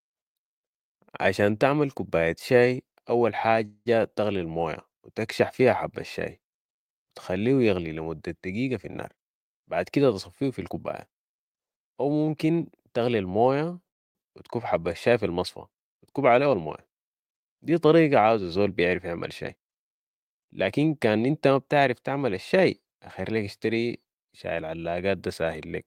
عشان تعمل كباية شاي اول حاجة تغلي الموية و تكشح فيها حب الشاي و تخليو يغلي لمدة دقيقة في النار و بعد كدة تصفيو في الكباية او ممكن تغلي الموية و تكب حب الشاي في المصفى و تكب عليو الموية دي طريقة عاوزة زول بيعرف يعمل شاي ، لكن انت كان ما بتعرف تعمل الشاي اخير ليك تشتري شاي العلاقات ده ساهل ليك